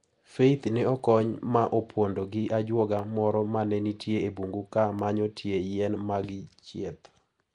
Faith ne okony ma opondo gi ajuoga moro mane nitie e bungu ka manyo tie yien mag chieth.